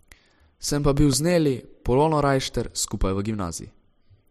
Sem pa bil z Neli, Polono Rajšter, skupaj v gimnaziji.